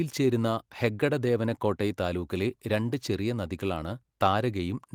ചേരുന്ന ഹെഗ്ഗഡദേവന കോട്ടെ താലൂക്കിലെ രണ്ട് ചെറിയ നദികളാണ് താരകയും